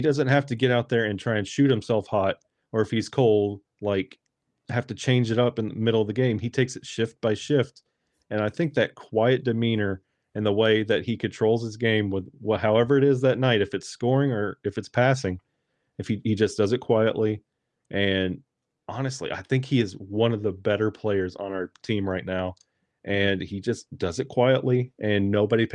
doesn't have to get out there and try and shoot himself hot or if he's cold like have to change it up in the middle of the game he takes it shift by shift and i think that quiet demeanor and the way that he controls his game with well, however it is that night, if it's scoring or if it's passing, if he, he just does it quietly. And honestly, I think he is one of the better players on our team right now. And he just does it quietly and nobody